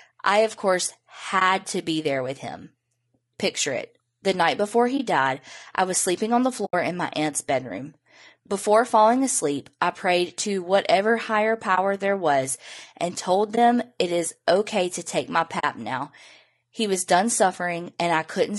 I, of course, had to be there with him. Picture it. The night before he died, I was sleeping on the floor in my aunt's bedroom. Before falling asleep, I prayed to whatever higher power there was and told them it is okay to take my pap now. He was done suffering, and I couldn't